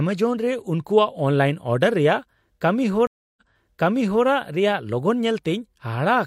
Amazon ᱨᱮ ᱩᱱᱠᱩᱣᱟᱜ online order ᱨᱮᱭᱟᱜ ᱠᱟᱹᱢᱤᱦᱚᱨᱟ ᱨᱮᱭᱟᱜ ᱞᱚᱜᱚᱱ ᱧᱮᱞᱛᱮᱧ ᱦᱟᱦᱟᱲᱟᱜ